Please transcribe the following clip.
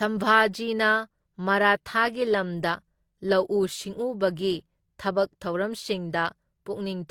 ꯁꯝꯚꯥꯖꯤꯅ ꯃꯔꯥꯊꯥꯒꯤ ꯂꯝꯗ ꯂꯧꯎ ꯁꯤꯡꯎꯕꯒꯤ ꯊꯕꯛ ꯊꯧꯔꯝꯁꯤꯡꯗ ꯄꯨꯛꯅꯤꯡ